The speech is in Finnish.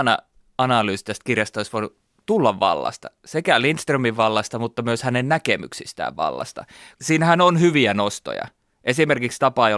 analyysi tästä kirjasta olisi voinut tulla vallasta, sekä Lindströmin vallasta, mutta myös hänen näkemyksistään vallasta. Siinähän on hyviä nostoja. Esimerkiksi tapa,